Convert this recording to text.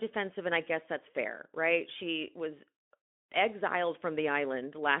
defensive and i guess that's fair right she was exiled from the island last